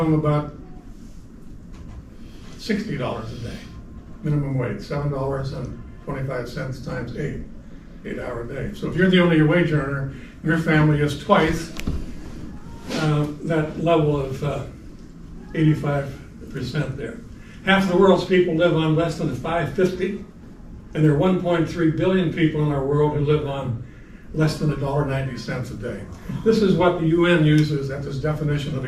home about $60 a day, minimum wage, $7.25 times 8, 8 hour day. So if you're the only wage earner your family is twice uh, that level of uh, 85% there. Half the world's people live on less than 550, and there are 1.3 billion people in our world who live on less than $1.90 a day. This is what the UN uses as its definition of